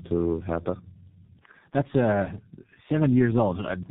to Hertha. That's uh, seven years old. Uh, were